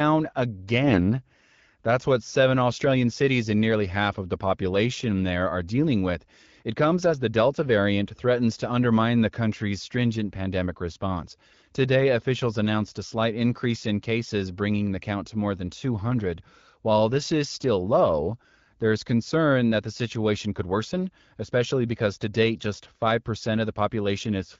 again. That's what seven Australian cities and nearly half of the population there are dealing with. It comes as the Delta variant threatens to undermine the country's stringent pandemic response. Today, officials announced a slight increase in cases, bringing the count to more than 200. While this is still low, there is concern that the situation could worsen, especially because to date just 5% of the population is